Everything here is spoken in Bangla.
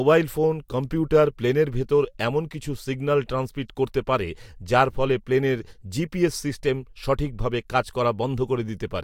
মোবাইল ফোন, কম্পিউটার প্লেনের ভেতর এমন কিছু সিগন্যাল ট্র্যান্সমিট করতে পারে যার ফলে প্লেনের জিপিএস সিস্টেম সঠিকভাবে কাজ করা বন্ধ করে দিতে পারে